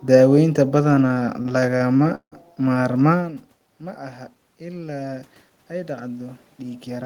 Daawaynta badanaa lagama maarmaan ma aha ilaa ay dhacdo dhiig-yaraan daran.